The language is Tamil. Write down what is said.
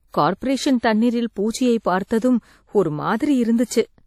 கார்ப்பரேஷன் தண்ணீரில் பூச்சியைப் பார்த்ததும் ஒரு மாதிரி இருந்துச்சு